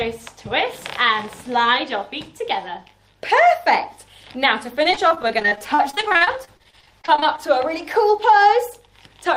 twist, twist, and slide your feet together. Perfect. Now to finish off, we're gonna touch the ground, come up to a really cool pose, touch